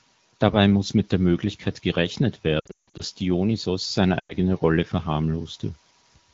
Dabei muss mit der Möglichkeit gerechnet werden, dass Dionysios seine eigene Rolle verharmloste.